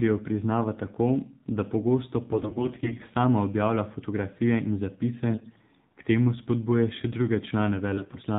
medijev priznava tako, da pogosto po dogodkih sama objavlja fotografije in zapise, k temu spodbuja še druge člane veleposlaništva.